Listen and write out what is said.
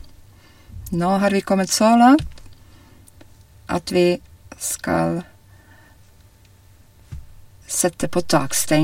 Nå har vi kommet så langt at vi skal sette på takstein